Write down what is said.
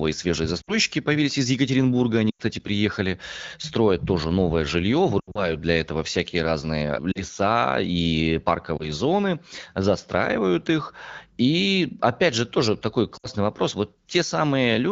свежие застройщики появились из Екатеринбурга. Они, кстати, приехали, строят тоже новое жилье, вырубают для этого всякие разные леса и парковые зоны, застраивают их. И опять же тоже такой классный вопрос. Вот те самые